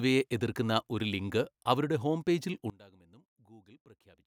എന്നിവയെ എതിർക്കുന്ന ഒരു ലിങ്ക് അവരുടെ ഹോംപേജിൽ ഉണ്ടാകുമെന്നും ഗൂഗിൾ പ്രഖ്യാപിച്ചു.